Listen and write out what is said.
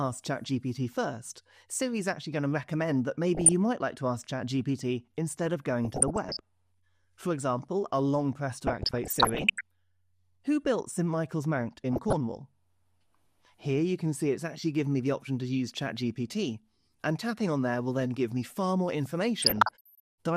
asked ChatGPT first, Siri's actually going to recommend that maybe you might like to ask ChatGPT instead of going to the web. For example, a long press to activate Siri. Who built St Michael's Mount in Cornwall? Here you can see it's actually given me the option to use ChatGPT, and tapping on there will then give me far more information than I